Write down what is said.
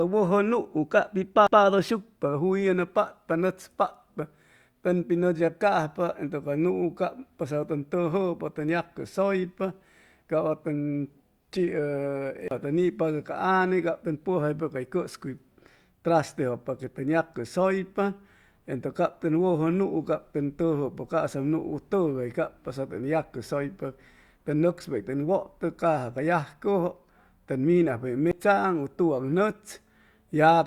wʉjʉ nuu cap pi padʉyshucpa juyʉnʉ patpa, nʉtz patpa tʉn pi nútz yacajpa entʉ ca nuu cap pasadu tʉn tʉjʉpa tʉn yacʉsʉypa cap wa tʉn chiʉ tʉn nipadʉ ca ane cap tʉn pʉjaipa cay cʉscuy trastejʉ pa que tʉn yacʉsʉypa entʉ cap tʉn wʉjʉ nuu cap tʉn tʉjʉpa casap nuutʉgay cap pasadu tʉn yacʉsʉypa te nʉgspa tʉn wʉtʉ caja ca yajcʉjʉ tʉn minajpa de mechaaŋ ʉ tugaaŋ nʉtz ya